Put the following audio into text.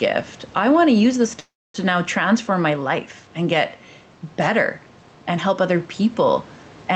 gift. I want to use this to now transform my life and get better and help other people